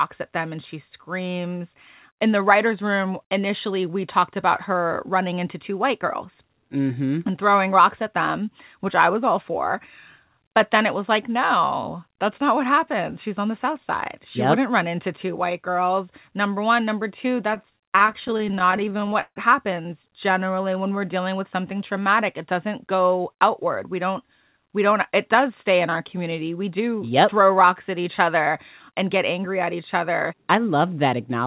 rocks at them and she screams. In the writer's room, initially, we talked about her running into two white girls mm-hmm. and throwing rocks at them, which I was all for. But then it was like, no, that's not what happens. She's on the South Side. She yep. wouldn't run into two white girls. Number one. Number two, that's actually not even what happens generally when we're dealing with something traumatic. It doesn't go outward. We don't we don't it does stay in our community we do yep. throw rocks at each other and get angry at each other i love that